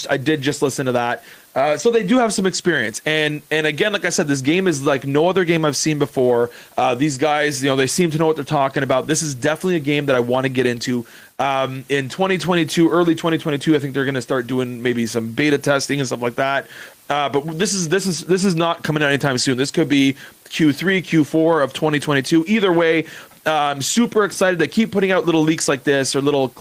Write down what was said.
I did just listen to that. Uh, so they do have some experience, and and again, like I said, this game is like no other game I've seen before. Uh, these guys, you know, they seem to know what they're talking about. This is definitely a game that I want to get into. Um, in 2022, early 2022, I think they're going to start doing maybe some beta testing and stuff like that uh, but this is this is this is not coming out anytime soon. This could be Q3, Q4 of 2022. Either way, I'm um, super excited. They keep putting out little leaks like this or little